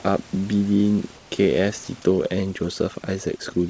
Abidin K S Seetoh and Joseph Isaac Schooling